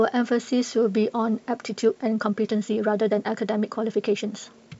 emphasis will be on aptitude and competency rather than academic qualifications